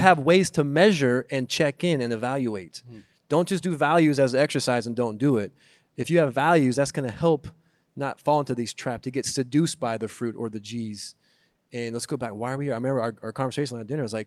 have ways to measure and check in and evaluate. hmm Don't just do values as an exercise and don't do it. If you have values, that's going to help not fall into these traps to get seduced by the fruit or the G's. And let's go back. Why are we here? I remember our, our conversation at dinner was like,